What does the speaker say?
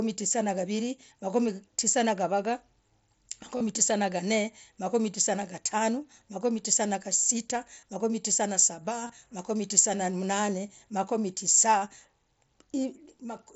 tisah na gavirii, makomii tisah na gavagah, makomii tisah nagan makomii tisah nagatanoo, makomii tisah na sitah makomii tisah na sitah, makomii tisah na mnane, makomii sitah na tisah.